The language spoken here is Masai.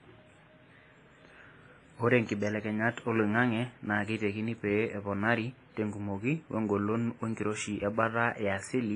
Ore nkibelekenyat oloingange naa keitekini pee eponari tenkumoki wengolon wenkiroshi ebata yaasili